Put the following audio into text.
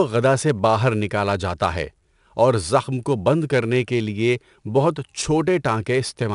غدہ سے باہر نکالا جاتا ہے، اور زخم کو بند کرنے کے لیے بہت چھوٹے ٹانکے استعمال